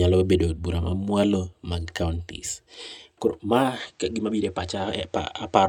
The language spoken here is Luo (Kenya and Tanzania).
onyalo bedo od bura ma mwalo mag counties gima biro e pacha